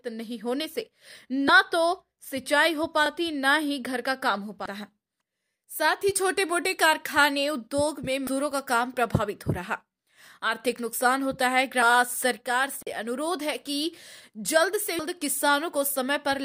नहीं होने से ना तो सिंचाई हो पाती ना ही घर का काम हो पाता है साथ ही छोटे मोटे कारखाने उद्योग में मजदूरों का काम प्रभावित हो रहा आर्थिक नुकसान होता है ग्रामीणों का सरकार से अनुरोध है कि जल्द से जल्द किसानों को समय पर